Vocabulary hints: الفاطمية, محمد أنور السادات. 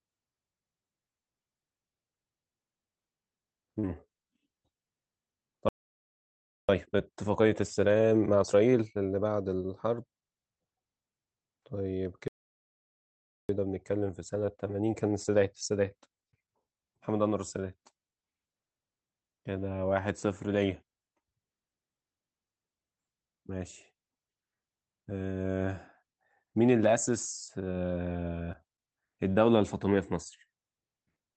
مم. طيب اتفاقية السلام مع إسرائيل اللي بعد الحرب طيب كده بنتكلم في سنة 80 كان السادات السادات محمد أنور السادات كده واحد صفر ليا ماشي آه مين اللي أسس آه الدولة الفاطمية في مصر؟